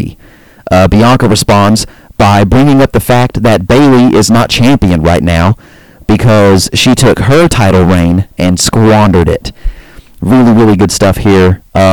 Uh, Bianca responds by bringing up the fact that Bayley is not champion right now because she took her title reign and squandered it. Really, really good stuff here.